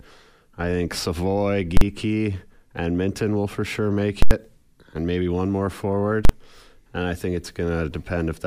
I think Savoie, Geekie, and Minten will for sure make it, and maybe one more forward. And I think it's going to depend if